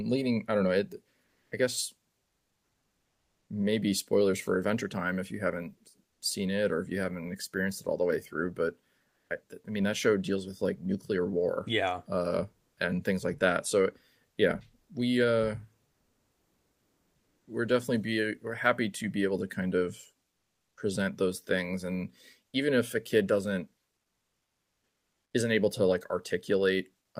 leaning i don't know it i guess maybe spoilers for adventure time if you haven't seen it or if you haven't experienced it all the way through but i, I mean that show deals with like nuclear war yeah uh, and things like that so yeah we uh, we're definitely be we're happy to be able to kind of present those things, and even if a kid doesn't isn't able to like articulate,